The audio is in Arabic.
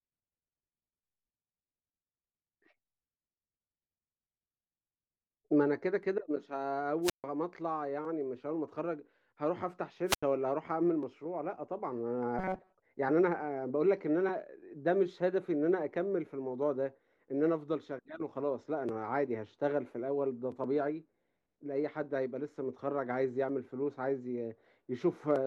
ما انا كده كده مش ه- اول ما ما اطلع يعني مش اول ما اتخرج هروح افتح شركه ولا هروح اعمل مشروع لا طبعا أنا يعني انا بقول لك ان انا ده مش هدفي ان انا اكمل في الموضوع ده ان انا افضل شغال وخلاص لا انا عادي هشتغل في الاول ده طبيعي لاي حد هيبقى لسه متخرج عايز يعمل فلوس عايز ي- يشوف